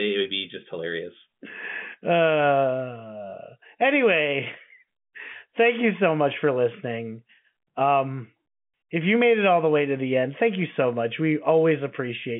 it would be just hilarious. Uh, anyway, thank you so much for listening. Um, if you made it all the way to the end, thank you so much. We always appreciate